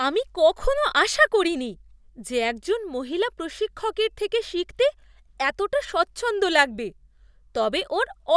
আমি কখনও আশা করিনি যে একজন মহিলা প্রশিক্ষকের থেকে শিখতে এতটা স্বচ্ছন্দ লাগবে, তবে ওঁর